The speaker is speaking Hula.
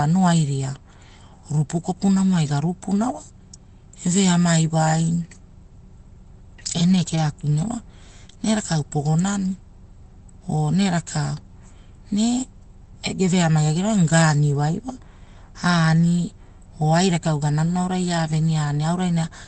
noo ai, ria rupu kopunamo ai garupuna wa. Eve amai wai. Ene kea kune wa, ne rakau pogo nanu, oo nee rakau? Ne, geve amai agirawai ne ganiwai wa, aani oo ai rakau gananuna aura ia aavenia aari, auraina,